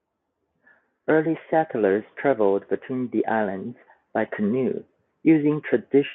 Early settlers traveled between the islands by canoe using traditional